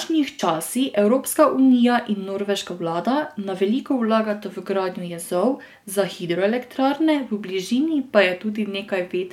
časi Evropska unija in norveška vlada na veliko vlagata v gradnjo jezov za hidroelektrarne, v bližini pa je tudi nekaj